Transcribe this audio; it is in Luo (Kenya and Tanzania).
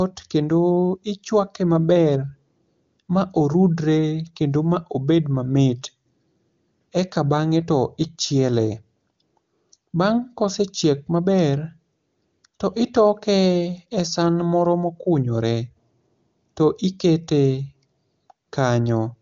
kendo ichwake maber ma orudore, kendo ma obed mamit. Eka bang'e to ichiele. Bang' ka osechiek maber, to itoke e san moro ma okunyore to ikete kanyo.